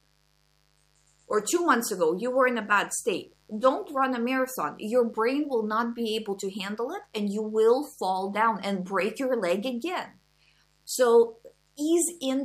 Or two months ago, you were in a bad state. Don't run a marathon. Your brain will not be able to handle it and you will fall down and break your leg again. So ease